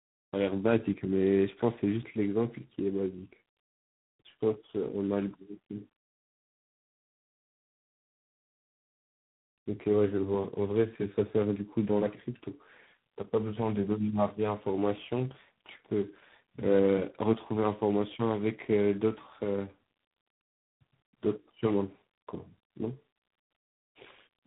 Ça a l'air basique, mais je pense que c'est juste l'exemple qui est basique. Je pense qu'on a le gros. Ok, ouais, je vois. En vrai, c'est ça sert du coup dans la crypto. T'as pas besoin de donner la vraie information. Tu peux euh, retrouver l'information avec euh, d'autres euh, d'autres chemins, quoi. Non?